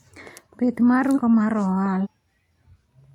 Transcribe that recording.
Pith mar rieko mar ohala.